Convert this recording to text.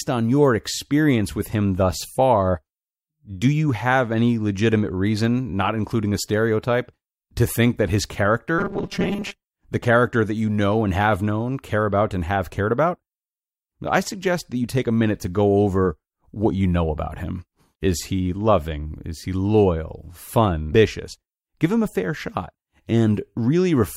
on your experience with him thus far, do you have any legitimate reason, not including a stereotype, to think that his character will change? The character that you know and have known, care about, and have cared about? I suggest that you take a minute to go over what you know about him. Is he loving? Is he loyal, fun, ambitious? give him a fair shot and really